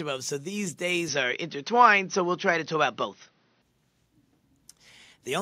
B'Av. So these days are intertwined. So we'll try to talk about both the